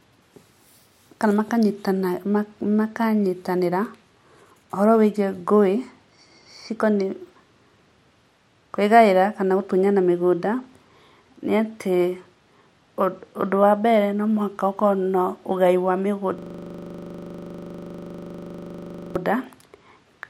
kana makanyitana ũhoro wĩgiĩ ngũĩ cikoniĩ kwĩgaĩra kana gũtunyana mĩgũnda nĩ atĩ ũndũ wa mbere no mũhaka gũkorwo na ũgai wa mĩgũnda mũgũnda